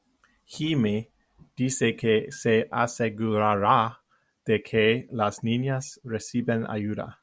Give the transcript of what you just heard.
Jimmy dice que se asegurará de que las niñas reciben ayuda.